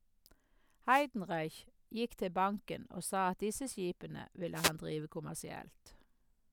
Heidenreich gikk til banken og sa at disse skipene ville han drive kommersielt.